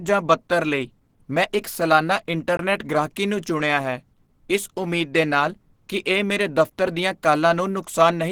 ਜਾਂ ਬਦਤਰ ਲਈ, ਮੈਂ ਇੱਕ ਸਲਾਨਾ ਇੰਟਰਨੈਟ ਗ੍ਰਾਹਕੀ ਨੂੰ ਚੁਣਿਆ ਹੈ, ਇਸ ਉਮੀਦ ਦੇ ਨਾਲ ਕਿ ਇਹ ਮੇਰੇ ਦਫ਼ਤਰ ਦੀਆਂ ਕਾਲਾਂ ਨੂੰ ਨੁਕਸਾਨ ਨਹੀਂ